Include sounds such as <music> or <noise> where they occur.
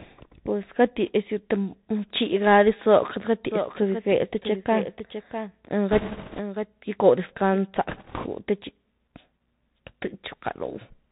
Pues gët-yiazyw th btxi ga’diz doo, queity gëty-yiazydiw geel te txi gakán <unintelligible> gikoo descans zack, te txi queity tëtx bcald loo,